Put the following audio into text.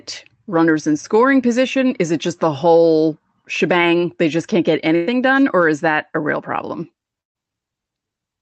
it runners in scoring position? Is it just the whole shebang, they just can't get anything done, or is that a real problem?